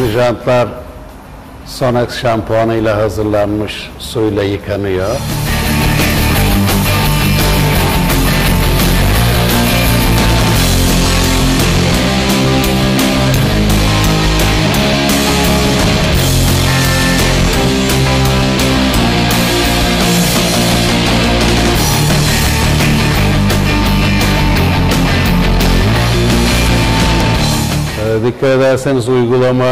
deterjantlar Sonax şampuanıyla hazırlanmış suyla yıkanıyor. dikkat ederseniz uygulama